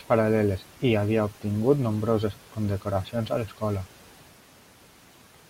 paral·leles i havia obtingut nombroses condecoracions a l'escola.